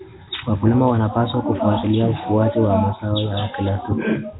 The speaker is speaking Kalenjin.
Wakulima wanapaswa kufuatilia ukuaji wa mazao yao kila siku.